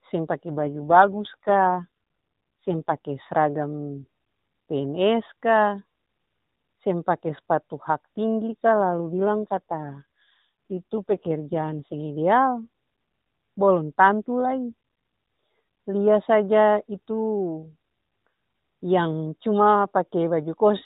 seng pake baju bagus ka, seng pake sragam pns ka, seng pake spatu hak tinggi ka, lalu bilang kata itu pekerjaan seng ideal, bolom tantu lai. Lia saja itu yang cuma pake baju kos